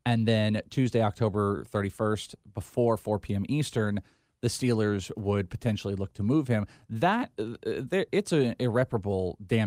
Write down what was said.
And then Tuesday, October 31st, before 4 p.m. Eastern, the Steelers would potentially look to move him. That uh, it's an irreparable damage